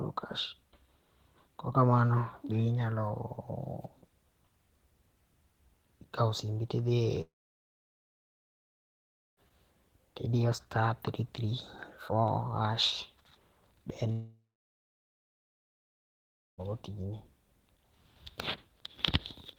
cash kok kamano be inyalo kao simbi to idhi to idiyo star three three four hash be en go tijni.